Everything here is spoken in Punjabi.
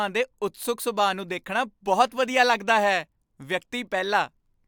ਦੇ ਉਤਸੁਕ ਸੁਭਾਅ ਨੂੰ ਦੇਖਣਾ ਬਹੁਤ ਵਧੀਆ ਲੱਗਦਾ ਹੈ ਵਿਅਕਤੀ ਪਹਿਲਾ